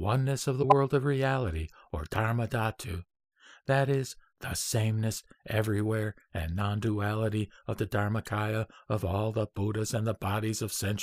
oneness of the world of reality, or dharma dhatu, that is, the sameness everywhere and non duality of the Dharmakaya of all the Buddhas and the bodies of